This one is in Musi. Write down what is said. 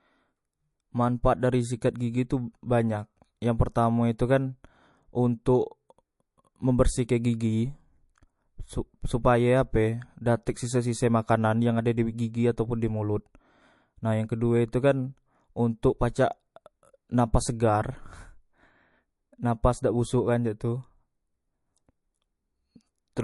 Manfaat dari sikat gigi tu banyak yang pertamo itu kan ontok membersihke gigi sup supaye ape dak tek sise sise makanan yang ade di gigi ataupun dimulut nah yang kedue tu kan ontok pacak nafas segar nafas dak busok kan cak tu